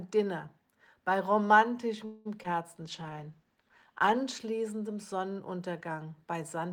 Dinner bei romantischem Kerzenschein, anschließendem Sonnenuntergang bei sanfter